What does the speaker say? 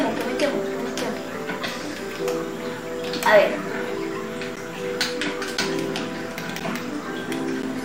que me quemo, que me quemo. A ver.